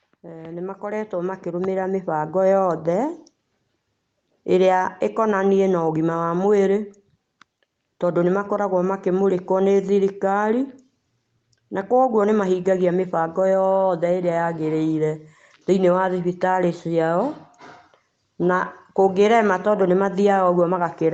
eeh nĩmakoretwo makĩrũmĩrĩra mĩbango yothe ĩrĩa ĩkonainiĩ na ũgima wa mwĩrĩ tondũ nĩmakoragwo makĩmũrĩkwo nĩ thirikari na kũogũo nĩ mahingagia mĩbango yothe ĩrĩa yagĩrĩire thĩinĩ wa thibitari ciao na kũngĩrema to nĩgũthĩayaga ũgũo magakĩremwo,